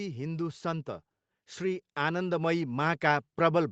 हिन्दु सन्त, श्री आनन्दमयी माँका 'प्रबल